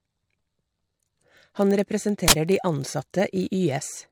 Han representerer de ansatte i YS.